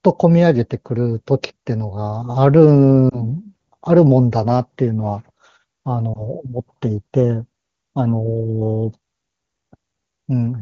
とこみ上げてくる時っていうのがある、あるもんだなっていうのは、あの思っていて、あのうん、